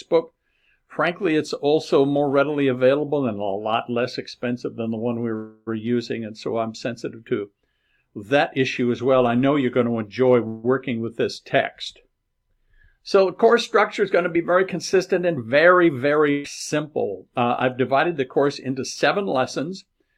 textbook Frankly, it's also more readily available and a lot less expensive than the one we were using, and so I'm sensitive to that issue as well. I know you're going to enjoy working with this text. So the course structure is going to be very consistent and very, very simple. Uh, I've divided the course into seven lessons.